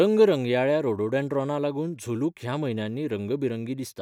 रंगरंगयाळ्या रोडोडँड्राना लागून झुलुक ह्या म्हयन्यांनी रंगबिरंगी दिसता.